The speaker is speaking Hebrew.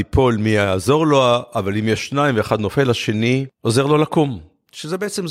ייפול מי יעזור לו, אבל אם יש שניים ואחד נופל, השני עוזר לו לקום, שזה בעצם